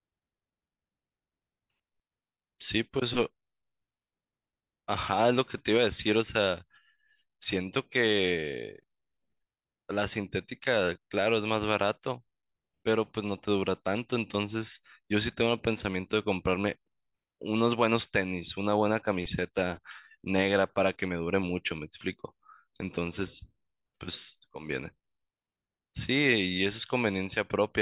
Sí, pues, o- ajá, es lo que te iba a decir. O sea, siento que la sintética, claro, es más barato, pero pues no te dura tanto. Entonces, yo sí tengo el pensamiento de comprarme unos buenos tenis, una buena camiseta negra para que me dure mucho, me explico. Entonces, pues conviene. Sí, y eso es conveniencia propia